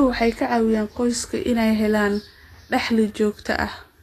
waxay ka caawiyaan qoyska inay helaan dakhli joogto ah.